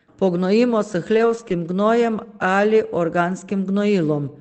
Pognojimo s hlevskim gnojem ali organskim gnojilom.